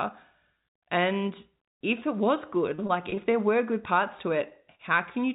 And if it was good, like if there were good parts to it, how can you